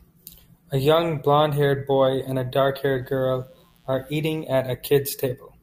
A young blondhaired boy and a darkhaired girl are eating at a kid 's table.